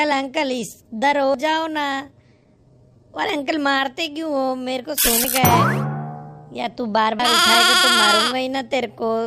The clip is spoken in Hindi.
अंकल इधर हो जाओ ना अरे अंकल मारते क्यों हो मेरे को सोने का है या तू बार बार उठाएगा तो मारूंगा ही ना तेरे को